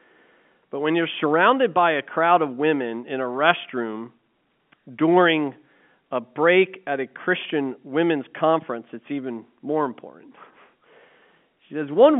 But when you're surrounded by a crowd of women in a restroom during a break at a Christian women's conference, it's even more important. she says, one,